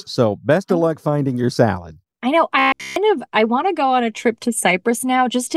So best of oh. luck finding your salad. I know I kind of I want to go on a trip to Cyprus now just